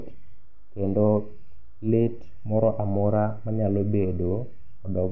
kendo lit moro amora manyalo bedo odog